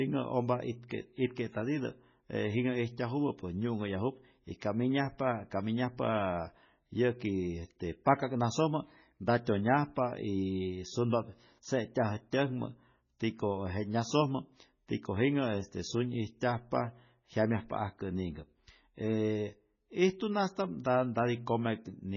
jinhä ompa itke itke'tatitä e jinhä ijtyajupä pues nyu'nhäyaju'p y ka minyajpa ka minyajpaa yä'ki este paka'k nasojmä nta tyonyajpa yyy sunpa'p se'tyajä tyäkmä, tiko je nyasojmä tiko jinhä este sunyi ijtyajpa, jyamyajpa'ajkä ninhkä, ijtu nasta'p nta ntati komek